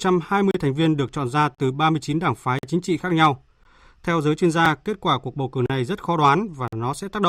120 thành viên được chọn ra từ 39 đảng phái chính trị khác nhau. Theo giới chuyên gia, kết quả cuộc bầu cử này rất khó đoán và nó sẽ tác